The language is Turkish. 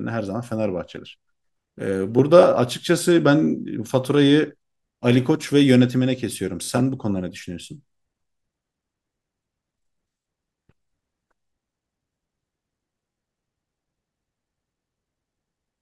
yerine her zaman Fenerbahçe'dir. Ee, burada açıkçası ben faturayı Ali Koç ve yönetimine kesiyorum. Sen bu konuda ne düşünüyorsun?